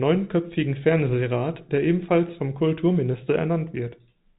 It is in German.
neunköpfigen Fernsehrat, der ebenfalls vom Kulturminister ernannt wird.